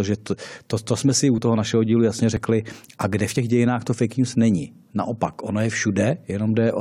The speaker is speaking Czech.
to, to, to jsme si u toho našeho dílu jasně řekli, a kde v těch dějinách to fake news není. Naopak, ono je všude, jenom jde o